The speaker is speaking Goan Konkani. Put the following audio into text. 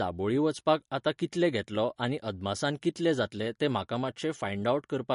दाबोळी वचपाक आतां कितले घेतलो आनी अदमासान कितले जातले तें म्हाका मातशें फांयड ऑवट करपाक